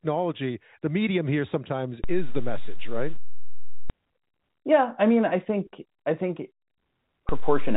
technology, the medium here, sometimes is the message, right? Yeah, I mean, I think I think proportionality